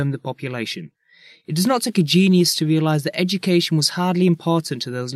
the population. It does not take a genius to realise that education was hardly important to those